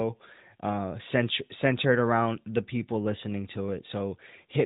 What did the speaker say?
uh, cent- centered around the people listening to it. So hit